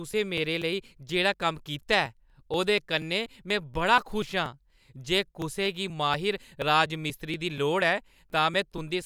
तुसें मेरे लेई जेह्ड़ा कम्म कीता ऐ ओह्दे कन्नै में बड़ा खुश आं। जे कुसै गी माहिर राजमिस्त्री दी लोड़ ऐ, तां में तुंʼदी